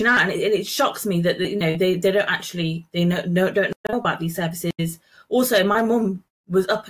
out, and it, and it shocks me that you know they, they don't actually they know, know don't know about these services. Also, my mum was up